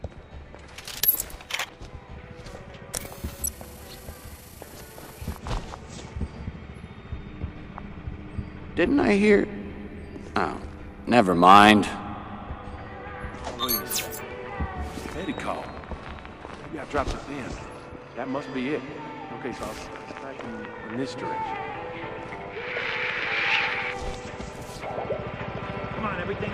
Didn't I hear? Oh, never mind. Wait. Eddie call. You got dropped the pin. That must be it. Okay, so I'll back in this direction.